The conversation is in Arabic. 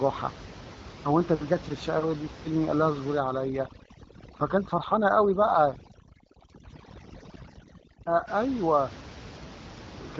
جحا هو انت رجعت للشقاوه دي تاني قال لها اصبري عليا فكانت فرحانه قوي بقى آه ايوه